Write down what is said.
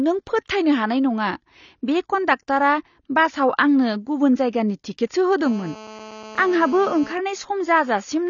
नों फोथायनो हानाय नङा! बे कन्डाक्टरा बासाव आंनो गुबुन जायगानि टिकेटसो होदोंमोन, आंहाबो ओंखारनाय सम जाजासिम